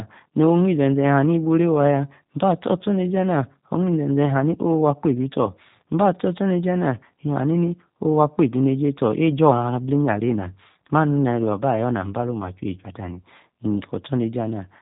no-onee, ze-zee, n-huu-eeh, buray-waa, mba stor- ostornrjie, ana, no-onee-ze-zee, haah-ni-oh, waa kpebi stor, mba-tie, ostornejie oma, nn-haani-ni, waa, kpebi ne-jay, stor, oh, ejay-orr, na, bliyin array-na, ma-nu, aba-yor, nam, ba-lom, achor-eeh chu, atani, ostornejie ana,